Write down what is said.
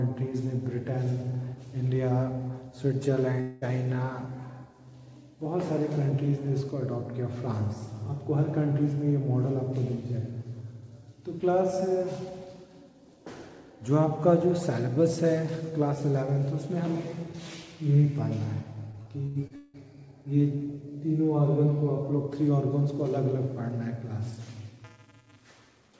countries ने Britain India Switzerland China बहुत सारे कंट्रीज़ ने इसको अडॉप्ट किया फ्रांस आपको हर कंट्रीज़ में ये मॉडल आपको मिल जाए तो क्लास जो आपका जो सेलेबस है क्लास एलेवेंथ तो उसमें हमें यही पाना है कि ये तीनों ऑर्गन को आप लोग थ्री ऑर्गन्स को अलग अलग पढ़ना है क्लास